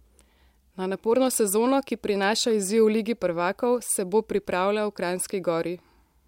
Na naporno sezono, ki prinaša izziv v ligi prvakov, se bo pripravljal v Kranjski Gori.